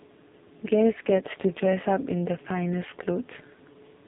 guests get to dress up in their finest clothes